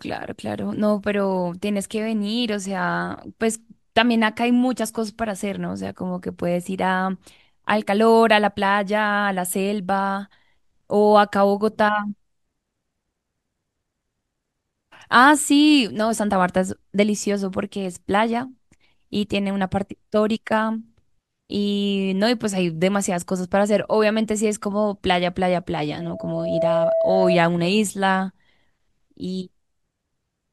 claro, claro. No, pero tienes que venir, o sea, pues también acá hay muchas cosas para hacer, ¿no? O sea, como que puedes ir a, al calor, a la playa, a la selva o acá a Bogotá. Ah, sí, no, Santa Marta es delicioso porque es playa y tiene una parte histórica. Y no, y pues hay demasiadas cosas para hacer. Obviamente sí es como playa, playa, playa, ¿no? Como ir a hoy a una isla y